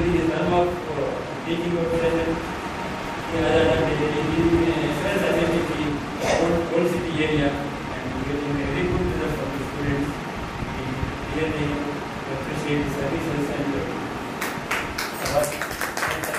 Very the time of uh, taking of train here I am today is giving uh, to the whole, whole city area and getting a very good result from the students. We really appreciate the services and uh,